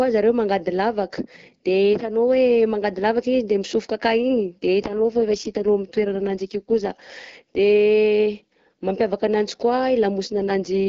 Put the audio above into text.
koà zareo mangady lavaka de hitanao hoe mangady lavaka igny izy de mitsofoka akagny igny de hitanao fa efa tsy hitanao amin'ny toerana ananjy akeo koza, de mampiavaka ananjy koà i lamosinananjy